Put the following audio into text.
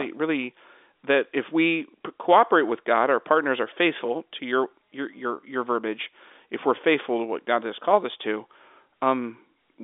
Really really that if we cooperate with God, our partners are faithful to your your your your verbiage if we're faithful to what God has called us to, um,